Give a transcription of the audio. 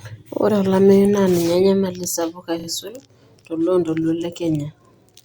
ore olameyu naa ninye enyamali sapuk aisul toloontoluo le kenya